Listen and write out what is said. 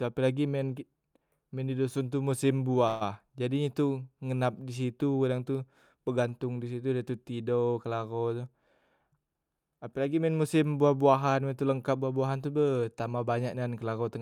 apelagi men men di doson tu mosem buah jadi he tu ngendap disitu kadang tu, begantung di situ dah tu tido kelaho tu apelagi men mosem buah- buahan mak itu lengkap buah- buahan tu be tambah banyak nian kelaho tengah